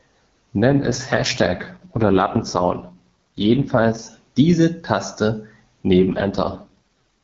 Nenn es Hashtag oder Lattenzaun, jedenfalls diese Taste neben Enter.